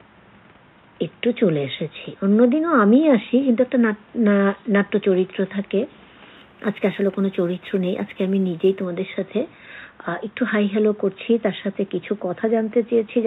একটু চলে এসেছি অন্যদিনও আমি আসি কিন্তু একটা নাট্য চরিত্র থাকে আজকে আসলে কোনো চরিত্র নেই আজকে আমি নিজেই তোমাদের সাথে একটু হাই হ্যালো করছি তার সাথে কিছু কথা জানতে চেয়েছি